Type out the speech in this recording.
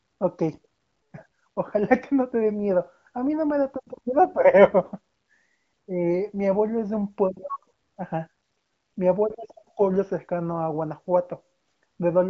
ok, ojalá que no te dé miedo. A mí no me da tanto miedo, pero eh, mi abuelo es de un pueblo. ajá, Mi abuelo es un pueblo cercano a Guanajuato, de